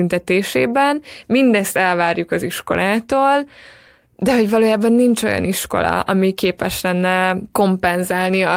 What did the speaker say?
eltüntetésében. Mindezt elvárjuk az iskolától, de hogy valójában nincs olyan iskola, ami képes lenne kompenzálni